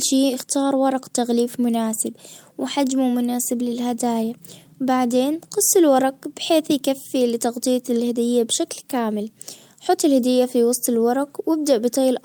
اختار ورق تغليف مناسب وحجم مناسب للهدايا بعدين نقص الورق بحيث يكفي لتغطية الهدية بشكل كامل حطي الهدية في وسط الورق وابدأ بطي